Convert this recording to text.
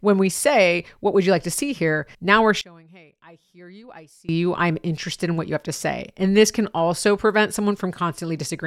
when we say, what would you like to see here? Now we're showing, hey, I hear you, I see you, I'm interested in what you have to say. And this can also prevent someone from constantly disagreeing